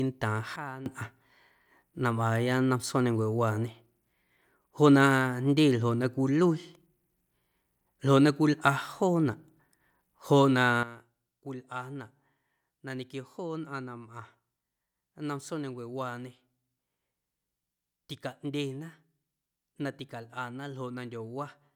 naquiiꞌntaaⁿ jaa nnꞌaⁿ na mꞌaaⁿya nnom tsjoomnancuewaañe joꞌ na jndye ljoꞌ na cwiluii ljoꞌ na cwilꞌana joonaꞌ joꞌ na cwilꞌanaꞌ na ñequio joo nnꞌaⁿ na mꞌaⁿ nnom tsjoomnancuewaañe ticaꞌndyena na ticalꞌana ljoꞌ na nndyowa